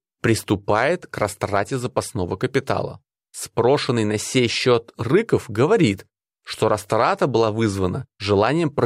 приступает к растрате запасного капитала. Спрошенный на сей счет Рыков говорит, что растрата была вызвана желанием